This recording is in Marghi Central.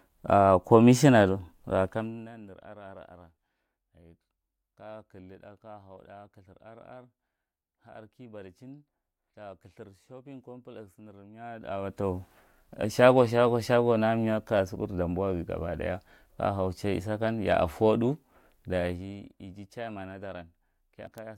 commissioner kandi nan ne rrr ka cllid ka haut ha a clthur rrr har kibadichin ta clthur shopping complex nir shaga, shaga shago na a ka a kasugu damboa gab day aka ahau cha sakan yaa doudil iji chairman nadaran